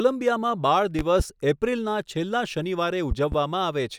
કોલંબિયામાં બાળ દિવસ એપ્રિલના છેલ્લા શનિવારે ઉજવવામાં આવે